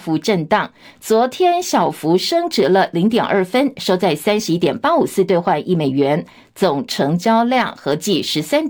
幅震荡，昨天小幅升值了零点二分，收在三十一点八五四兑换一美元，总成交量合计十三